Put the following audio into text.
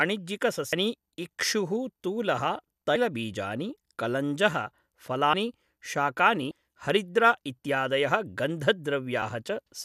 वाणिज्यिकसस्यानि इक्षुः, तूलः, तैलबीजानि, कलञ्जः, फलानि, शाकानि, हरिद्रा इत्यादयः गन्धद्रव्याः च